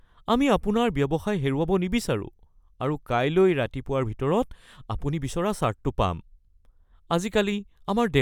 আমি আপোনাৰ ব্যৱসায় হেৰুৱাব নিবিচাৰোঁ আৰু কাইলৈ ৰাতিপুৱাৰ ভিতৰত আপুনি বিচৰা চাৰ্টটো পাম। আজিকালি আমাৰ